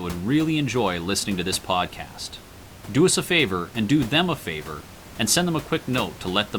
would really enjoy listening to this podcast. Do us a favor and do them a favor and send them a quick note to let them